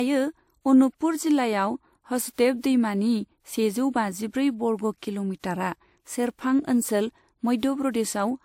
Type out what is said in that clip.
दायो, अनुपपुर जिल्लायाव हसदेव दैमानि सेजौ बाजिब्रै बर्ग किल'मिटारआ सेरफां ओनसोल मध्य प्रदेशाव